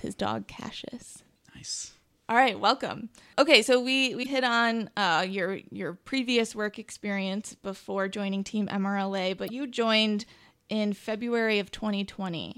his dog Cassius. Nice. All right, welcome. Okay, so we we hit on uh, your your previous work experience before joining Team MRLA, but you joined in February of 2020.